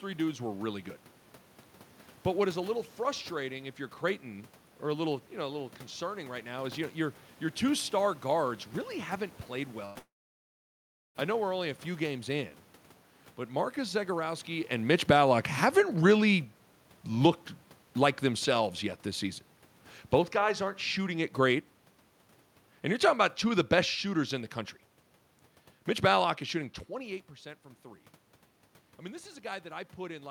three dudes were really good. But what is a little frustrating if you're Creighton or a little, you know, a little concerning right now is you know, your your two star guards really haven't played well I know we're only a few games in, but Marcus Zegarowski and Mitch Ballock haven't really looked like themselves yet this season. Both guys aren't shooting it great. And you're talking about two of the best shooters in the country. Mitch Ballock is shooting 28% from three, I mean, this is a guy that I put in